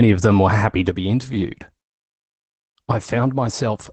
of them were happy to be interviewed. I found myself